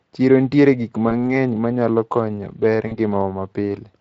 Chiro nitiere gi gikmang`eny manyalo konyo bero ngimawa mapile.